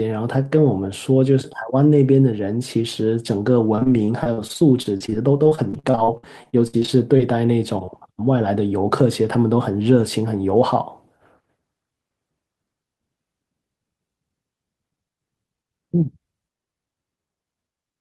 然后他跟我们说，就是台湾那边的人其实整个文明还有素质其实都都很高，尤其是对待那种外来的游客，其实他们都很热情、很友好。嗯